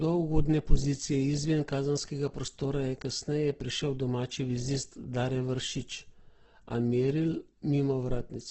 Do ugodne pozicije izven kazenskega prostora je kasneje prišel domači vezist Dare Vršič, a meril mimo vratnice.